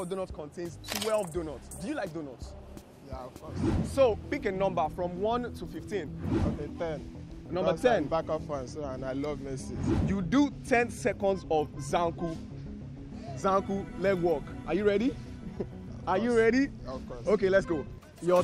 of donuts contains 12 donuts. Do you like donuts? Yeah, of course. So pick a number from 1 to 15. Okay, 10. Number because 10. I'm Barca fan, so, and I love Messi. You do 10 seconds of Zanku. Zanku leg walk. Are you ready? Are you ready? Of course. Okay, let's go. Your